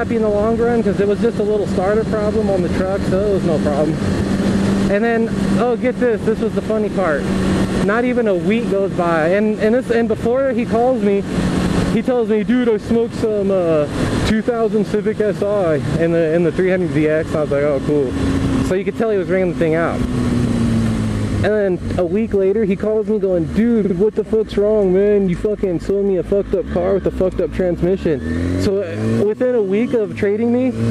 happy in the long run because it was just a little starter problem on the truck, so it was no problem. And then, oh, get this, this was the funny part. Not even a week goes by. And, and, this, and before he calls me, he tells me, dude, I smoked some uh, 2000 Civic SI in the, in the 300ZX. I was like, oh, cool. So you could tell he was ringing the thing out. And a week later, he calls me going, dude, what the fuck's wrong, man? You fucking sold me a fucked up car with a fucked up transmission. So uh, within a week of trading me,